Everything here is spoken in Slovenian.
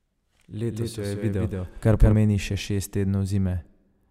Letos jo je videl, kar pomeni še šest tednov zime.